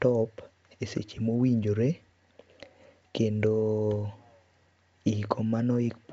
top e seche mowinjore kendo iko mano ik